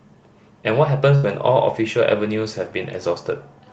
and what happens when all official avenues have been exhausted